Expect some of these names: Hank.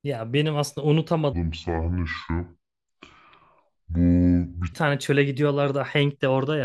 Ya benim aslında unutamadığım sahne şu. Bu bir tane çöle gidiyorlar da Hank de orada